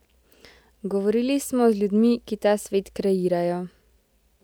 Govorili smo z ljudmi, ki ta svet kreirajo.